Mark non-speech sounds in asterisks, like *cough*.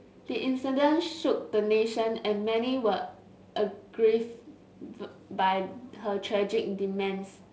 the incident shook the nation and many were *unintelligible* by her tragic demise